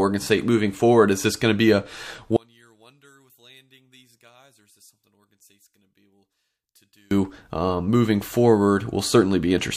Oregon State moving forward. Is this going to be a one year wonder with landing these guys, or is this something Oregon State's going to be able to do um, moving forward? Will certainly be interesting.